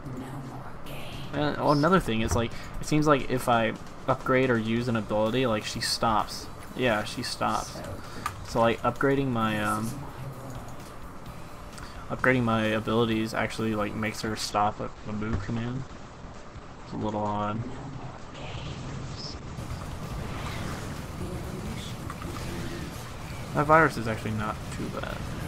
and, oh, another thing is, like, it seems like if I upgrade or use an ability, like, she stops. Yeah, she stops. So, like, upgrading my, um, upgrading my abilities actually like makes her stop at the move command. It's a little odd. That virus is actually not too bad.